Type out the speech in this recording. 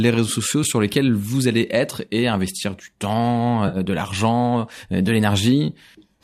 les réseaux sociaux sur lesquels vous allez être et investir du temps, euh, de l'argent, euh, de l'énergie